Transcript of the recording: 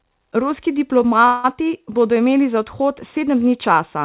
Ruski diplomati bodo imeli za odhod sedem dni časa.